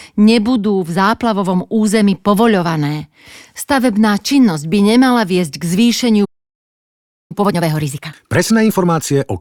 nebudú v záplavovom území povoľované. Stavebná činnosť by nemala viesť k zvýšeniu povodňového rizika. Presné informácie o